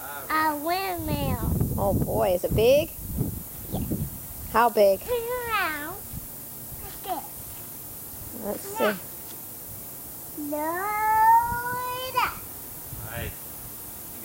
A windmill. Oh boy, is it big? Yes. How big? Turn around like this. Let's see. No, Alright. You